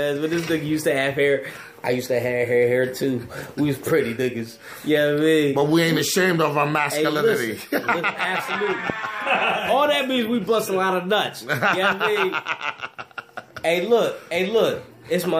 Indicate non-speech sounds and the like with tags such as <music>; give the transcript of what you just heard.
cuz when this nigga used to have hair, I used to have hair hair too. We was pretty niggas. Yeah, you know I mean? But we ain't ashamed of our masculinity. Hey, listen, listen, <laughs> absolutely. All that means we bust a lot of nuts. Yeah, you know I mean? hey look, hey look. It's my